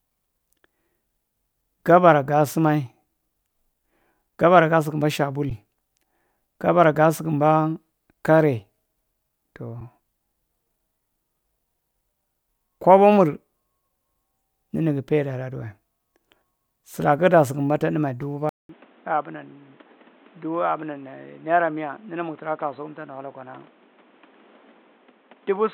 gabara gaa simmae, gabara gaa’sikimba shaa’bu gabara gaasukumbaa kare tow kobomur ninigi payduna’duwae sura kugta sukum ba ta tduma dubu palthu aabunang naira miya ninigi muk trakwa kasuku emta nu kana dubu